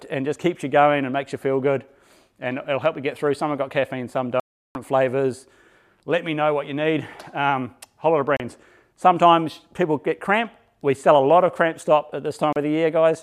and just keeps you going and makes you feel good. And it'll help you get through. Some have got caffeine, some don't. Different flavours. Let me know what you need. Um, whole lot of brands. Sometimes people get cramp. We sell a lot of cramp stop at this time of the year, guys.